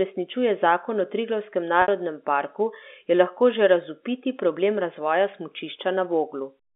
uresničuje zakon o Triglavskem narodnem parku, je lahko že razvpiti problem razvoja smučišča na Voglu.